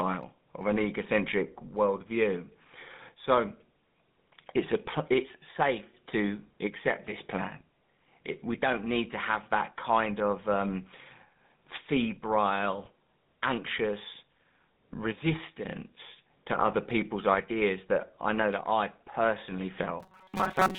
of an egocentric worldview. So it's, a it's safe to accept this plan. It, we don't need to have that kind of um, febrile, anxious resistance to other people's ideas that I know that I personally felt. My assumption